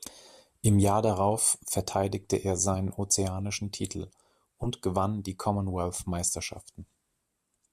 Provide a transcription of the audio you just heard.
Im Jahr darauf verteidigte er seinen ozeanischen Titel und gewann die Commonwealth-Meisterschaften.